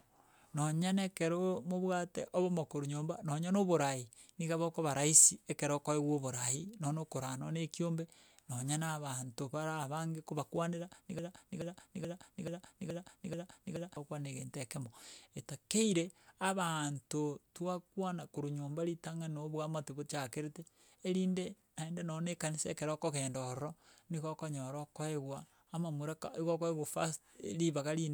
nonya na ekerooo mobwate obomo korwa nyomba nonye na oborai, niga bokoba rahisi ekero okoewa oborai nonye na okoraa nonye na ekiombe, nonya na abanto bare abange kobakwanera, niga bagokwana egento ekemo, etakeire abanto twakwana korwa nyomba ritang'ani na obwamate bochakerete, erinde naende nonye na ekanisa ekero okogenda ororo, nigo okonyora okoewa, amamraka igo okoewa first ribaga